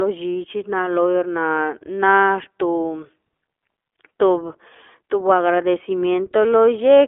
lo llichi na loinar naxto tob tob agradecimiento lollekan